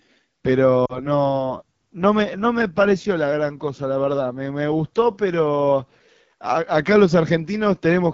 pero no, no me, no me pareció la gran cosa, la verdad. Me, me gustó, pero a- acá los argentinos tenemos